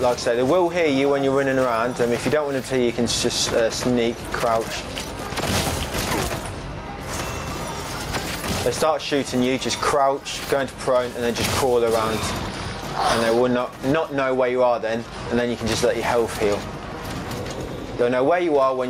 like I say, they will hear you when you're running around. And if you don't want to to, you can just uh, sneak, crouch. They start shooting you, just crouch, go into prone, and then just crawl around. And they will not, not know where you are then, and then you can just let your health heal. They'll know where you are when